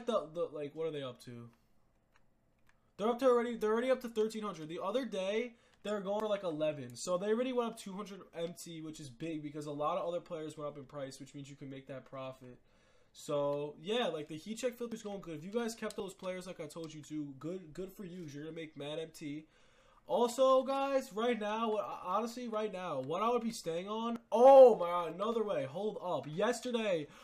the, the, like, what are they up to? They're up to already, they're already up to 1,300. The other day, they're going for like 11. So they already went up 200 MT, which is big because a lot of other players went up in price, which means you can make that profit. So yeah, like the heat check filter is going good. If you guys kept those players like I told you to, good good for you. You're gonna make mad MT. Also, guys, right now, what, uh, honestly, right now, what I would be staying on, oh my god, another way, hold up, yesterday,